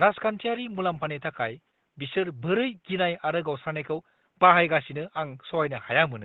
राजखान्थियारि मुलाम्फानि थाखाय बिसोर बोरै गिनाय आरो गावस्रानायखौ बाहायगासिनो आं सहायनो हाया मोनो!